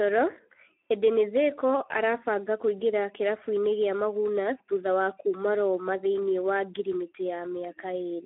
(Coro) Edĩ nĩ Theko arabanga kũingĩ ra kĩ rabuinĩ gĩ a Magunas thutha wa kuma Roma thĩ iniĩ wa ngirimiti ya mĩ aka ĩ